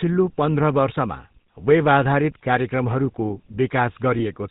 पछिल्लो पन्ध्र वर्षमा, वेबआधारित कार्यक्रमहरूको विकास गरिएको